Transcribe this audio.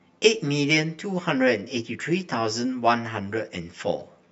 eight million two hundred and eighty three thousand One Hundred and four